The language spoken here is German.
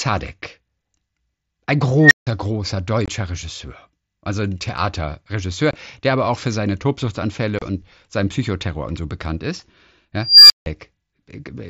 Zadek, ein großer, großer deutscher Regisseur. Also ein Theaterregisseur, der aber auch für seine Tobsuchtsanfälle und seinen Psychoterror und so bekannt ist. Ja, Zadek.